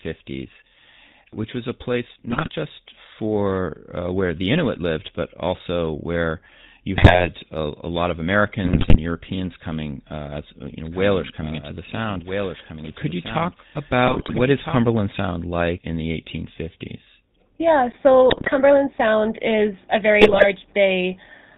1850s which was a place not just for uh, where the Inuit lived, but also where you had a, a lot of Americans and Europeans coming uh, as you know whalers coming into the Sound. Could you talk about what is Cumberland Sound like in the 1850s? Yeah, so Cumberland Sound is a very large bay